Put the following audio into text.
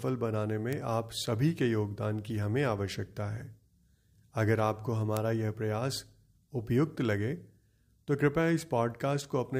बनाने में आप सभी के योगदान की हमें आवश्यकता है अगर आपको हमारा यह प्रयास उपयुक्त लगे तो कृपया इस पॉडकास्ट को अपने